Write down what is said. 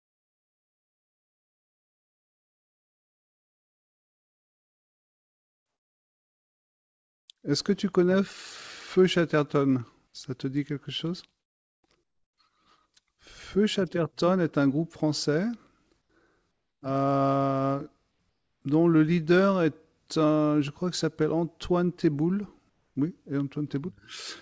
Est-ce que tu connais Feu Chatterton? Ça te dit quelque chose? Feu Chatterton est un groupe français. Euh, dont le leader est un, je crois qu'il s'appelle Antoine Teboul. Oui, et Antoine Teboul.